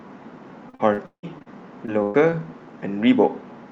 Horti Loacker and Reebok